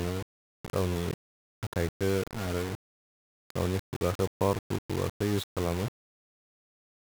गौनि हतैकौ अर गौनि खुगाकौ पोवेर्फुल् खुगाकौ युस् कलमु।